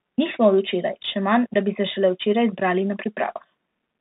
Nismo od včeraj, še manj, da bi se šele včeraj zbrali na pripravah.